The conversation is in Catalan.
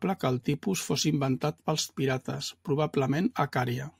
que el tipus fos inventat pels pirates, probablement a Cària.